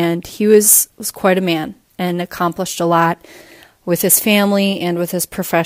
And he was, was quite a man and accomplished a lot with his family and with his